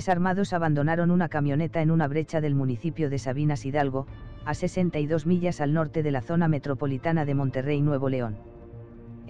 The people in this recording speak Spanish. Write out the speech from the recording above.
armados abandonaron una camioneta en una brecha del municipio de Sabinas Hidalgo, a 62 millas al norte de la zona metropolitana de Monterrey Nuevo León.